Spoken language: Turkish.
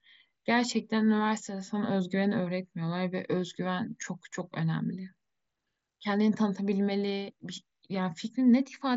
gerçekten üniversitede sana özgüveni öğretmiyorlar ve özgüven çok çok önemli. Kendini tanıtabilmeli, bir- yani fikrini net ifade